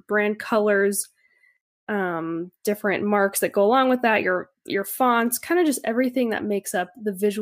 brand colors, um, different marks that go along with that, your your fonts, kind of just everything that makes up the visual